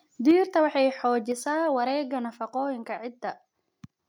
Dhirta waxay xoojisaa wareegga nafaqooyinka ciidda.